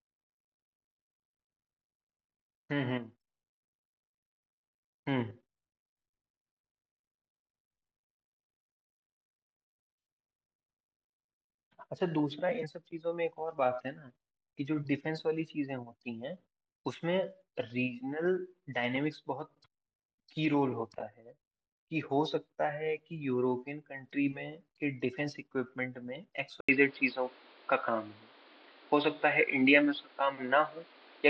हम्म हम्म हम्म अच्छा दूसरा इन सब चीजों में एक और बात है ना कि जो डिफेंस वाली चीजें होती हैं उसमें रीजनल डायनेमिक्स बहुत की रोल होता है कि हो सकता है कि यूरोपियन कंट्री में के डिफेंस इक्विपमेंट में एक्स वाई जेड चीजों का काम है हो सकता है इंडिया में उसका काम ना हो या